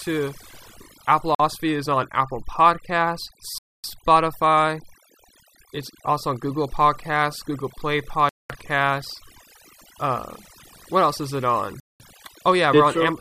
to Appleosophy is on Apple Podcasts, Spotify. It's also on Google Podcasts, Google Play Podcasts, uh, what else is it on? Oh yeah, we're on. Am-